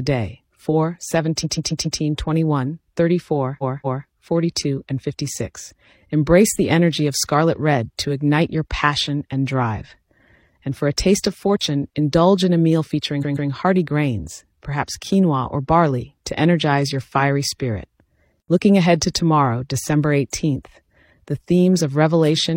day 4, 17, 21, 34, 42, and 56. Embrace the energy of scarlet red to ignite your passion and drive. And for a taste of fortune, indulge in a meal featuring hearty grains, perhaps quinoa or barley, to energize your fiery spirit. Looking ahead to tomorrow, December 18th, the themes of revelation